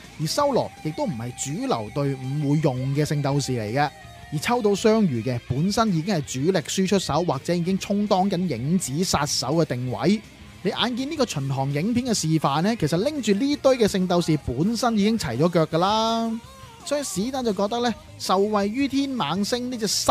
而修罗亦都唔系主流队伍会用嘅圣斗士嚟嘅，而抽到双鱼嘅本身已经系主力输出手或者已经充当紧影子杀手嘅定位。你眼见呢个巡航影片嘅示范呢，其实拎住呢堆嘅圣斗士本身已经齐咗脚噶啦，所以史丹就觉得呢，受惠于天猛星呢只新